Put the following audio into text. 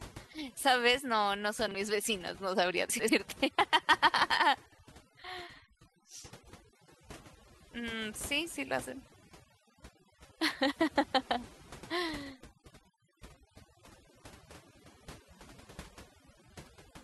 ¿Sabes? No, no son mis vecinos, no sabría decirte. Mm, sí, sí lo hacen.